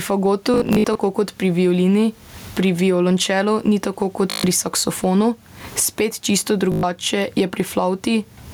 fagotu ni tako kot pri violini, pri violončelu ni tako kot pri saksofonu, spet čisto drugače je pri flavti,